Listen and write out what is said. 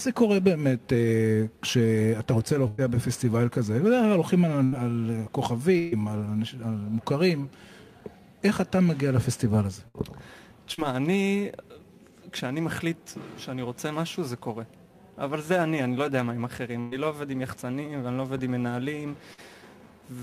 זה קורה באמת אה, כשאתה רוצה להופיע בפסטיבל כזה? בדרך כלל הולכים על, על כוכבים, על, על מוכרים. איך אתה מגיע לפסטיבל הזה? תשמע, אני... כשאני מחליט שאני רוצה משהו, זה קורה. אבל זה אני, אני לא יודע מה עם אחרים. אני לא עובד עם יחצנים, ואני לא עובד עם מנהלים,